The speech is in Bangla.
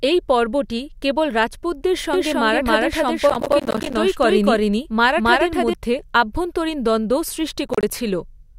এই পর্বটি কেবল রাজপুতদের সঙ্গে মারাঠাদের সম্পর্ককে নষ্টই করেনি, মারাঠাদের মধ্যে আভ্যন্তরীণ দ্বন্দ্বও সৃষ্টি করেছিল।